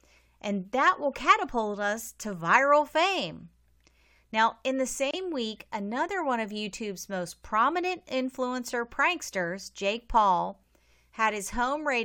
And that will catapult us to viral fame. Now, in the same week, another one of YouTube's most prominent influencer pranksters, Jake Paul, had his home raided